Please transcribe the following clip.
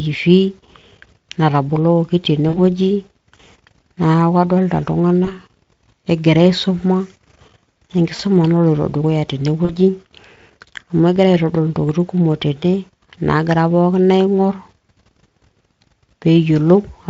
tv natabolokoki tene wueji naaku kadolita iltung'anak egira aisuma enkisuma naloito dukuya tenewueji amu egiray aitodolu intokitin kumok tene naagira pookin aing'orr peeyiolou